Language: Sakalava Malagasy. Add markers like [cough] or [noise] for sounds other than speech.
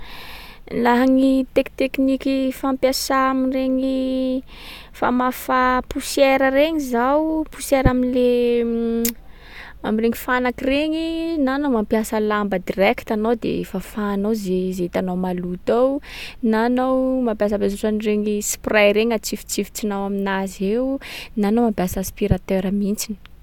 Laha gny tek- tekniky fampiasà am’regny famafà poussière regny zao, poussière am’le- [noise] am’regny fanaky regny, na anao mampiasa lamba direct anao de fafanao zay- zay hitanao maloto ao. Na anao mampiasampiasa ohatran’regny spray regny atsifotsifotsinao aminazy eo. Na anao mampiasa aspirateur mihitsiny.